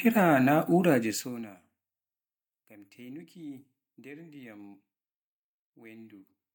amfira na'uraje sona, ngam teynnuki nder ndiyam weendu